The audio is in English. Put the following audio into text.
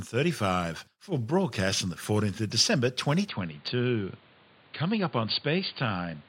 135, for broadcast on the 14th of December 2022. Coming up on Spacetime,